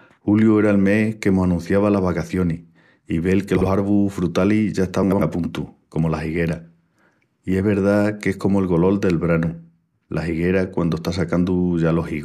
juliu era el mes que mos anunciava las vagacionis i vel que los arvus frutalis ya estavan a puntu, comu las higueras. I es verdá ques comu el golol del branu, la higuera quandu está sacandu ya los